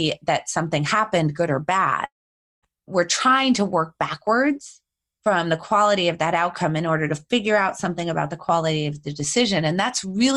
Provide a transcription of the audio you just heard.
that something happened, good or bad, we're trying to work backwards from the quality of that outcome in order to figure out something about the quality of the decision. And that's really